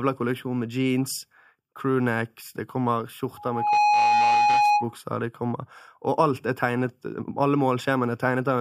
jævla kolleksjon med jeans, crewnecks, det kommer skjorter med korte armer, dressbukser det kommer, Og alt er tegnet, alle målskjemaene er tegnet av